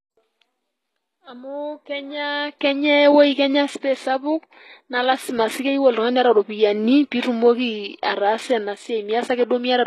Amu kenya, kenya space sapuk, naa lasima sii keyieu oltung'ani oota ropiyiani piitumoki ataasa ena siai, miyas ake duo miyata